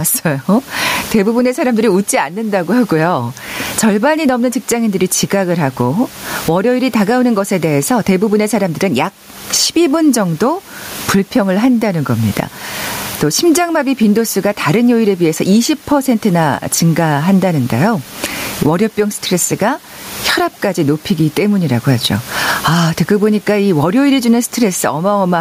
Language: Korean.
남았어요. 대부분의 사람들이 웃지 않는다고 하고요. 절반이 넘는 직장인들이 지각을 하고 월요일이 다가오는 것에 대해서 대부분의 사람들은 약 12분 정도 불평을 한다는 겁니다. 또 심장마비 빈도수가 다른 요일에 비해서 20%나 증가한다는데요. 월요병 스트레스가 혈압까지 높이기 때문이라고 하죠. 아, 듣고 보니까 이 월요일이 주는 스트레스 어마어마한